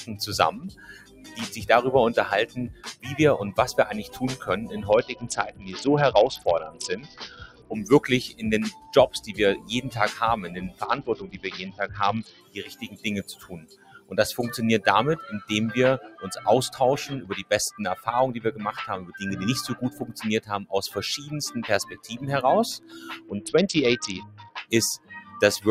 zusammen die sich darüber unterhalten, wie wir und was wir eigentlich tun können in heutigen Zeiten, die so herausfordernd sind, um wirklich in den Jobs, die wir jeden Tag haben, in den Verantwortungen, die wir jeden Tag haben, die richtigen Dinge zu tun. Und das funktioniert damit, indem wir uns austauschen über die besten Erfahrungen, die wir gemacht haben, über Dinge, die nicht so gut funktioniert haben, aus verschiedensten Perspektiven heraus. Und 2080 ist das